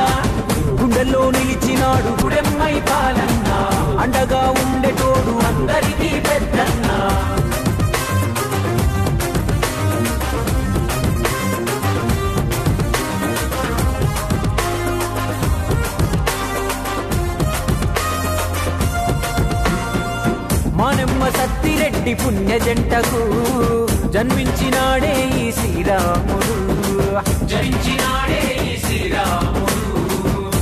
అందరికీ మానమ్మ సత్తిరెడ్డి పుణ్య జంటకు జన్మించినాడే ఈ శ్రీరాముడు జన్మించినాడే ఈ శ్రీరాముడు